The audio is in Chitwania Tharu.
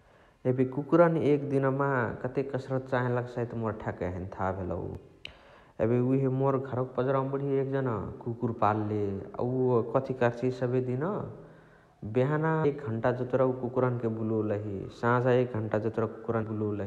एबे कुकुरानी एक दिनमा कतेक कसरत चही लगसाइ त मोर ठ्याकै हैने थाहा भेलउ । एबे उहे मोर घरवक पजरावमा एकजन कुकुर पालाले । अ उअ कथि कर्सिय सबे दिन बेहना एक घण्टा जतुरा कुकुरहन्के बुलोलही साझा एक घण्टा जतुरा कुकुरहन्के बुलोलही